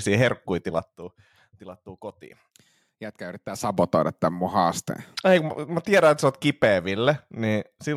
herkkuja tilattua, tilattua kotiin. Jätkä yrittää sabotoida tämän mun haasteen. Ei, mä, mä tiedän, että sä oot kipeä, Ville, niin